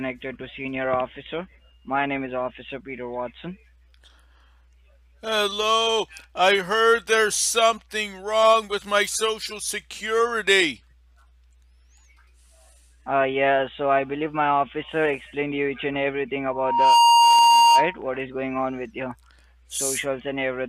connected to senior officer. My name is Officer Peter Watson. Hello, I heard there's something wrong with my social security. Uh, yeah, so I believe my officer explained to you each and everything about the situation, right? What is going on with your socials and everything